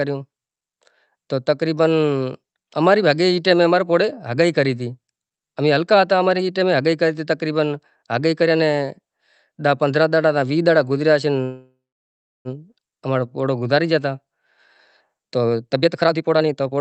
کریوں تو تقریباّّ امارے بھاگیے ای ٹائمے امارا پوڑے ہگئی کئیری تی۔ امی ہلکا ہتا اماری ای ٹائمے ہگئی کئیری تی تقریباّّ ہگئی کئیری اینے ڈاھ ڈاھ پندرہ ڈاھ وی سال گزریا شن ۔ امارو پوڑو گزاری جاتا تو طبعیت خراب ہتی پوڑا نی تو پوڑو